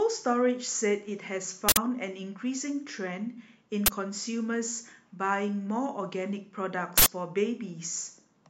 Storage said it has found an increasing trend in consumers buying more organic products for babies